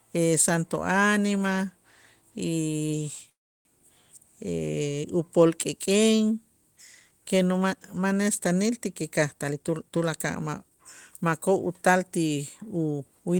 santo ánima y upol k'ek'en que uma- manes taanil ti kikajtalil tul- tulakal ma- makoo' utal ti